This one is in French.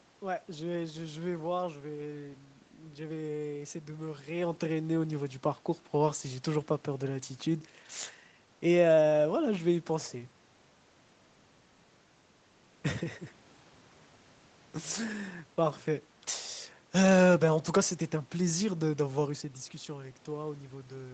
Ouais, je vais, je, je vais voir, je vais, je vais essayer de me réentraîner au niveau du parcours pour voir si j'ai toujours pas peur de l'altitude. Et euh, voilà, je vais y penser. Parfait. Euh, ben, en tout cas, c'était un plaisir de- d'avoir eu cette discussion avec toi au niveau de,